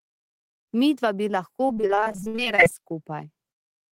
Midva bi lahko bila zmeraj skupaj.